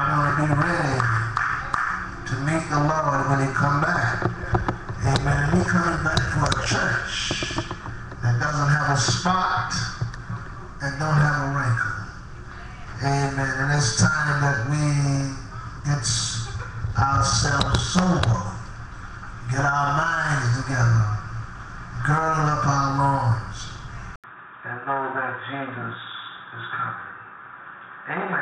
want to be ready to meet the Lord when he come back. Amen. He comes back for a church that doesn't have a spot and don't have a wrinkle. Amen. And it's time that we get ourselves sober, get our minds together, girdle up our loins, and know that Jesus is coming. Amen.